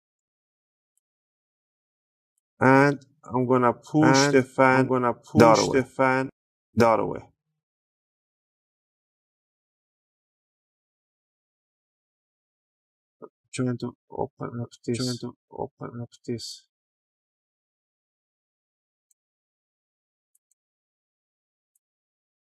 And I'm gonna push the fan that way. trying to open up this.